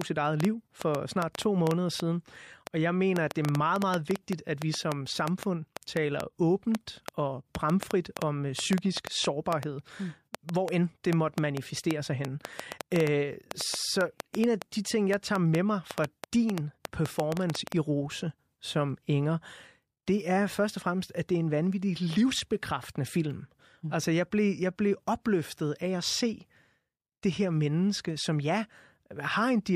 sit eget liv for snart to måneder siden. Og jeg mener, at det er meget, meget vigtigt, at vi som samfund taler åbent og bramfrit om øh, psykisk sårbarhed, mm. hvor end det måtte manifestere sig hen. Øh, så en af de ting, jeg tager med mig fra din performance i Rose som Inger, det er først og fremmest, at det er en vanvittig livsbekræftende film. Mm. Altså, jeg blev, jeg blev opløftet af at se det her menneske, som ja, har en